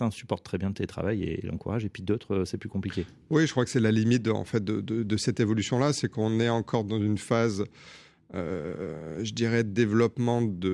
supportent très bien le télétravail et, l'encouragent, et puis d'autres, euh, c'est plus compliqué. Oui, je crois que c'est la limite en fait, de, cette évolution-là, c'est qu'on est encore dans une phase... Euh, je dirais, développement de,